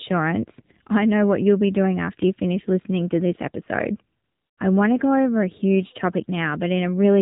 insurance, I know what you'll be doing after you finish listening to this episode. I want to go over a huge topic now, but in a really